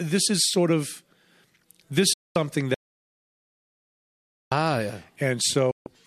this is sort of this something that Ah, yeah. And so,